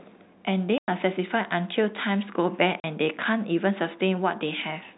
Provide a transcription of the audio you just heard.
and they are satisfied until times go bad and they can't even sustain what they have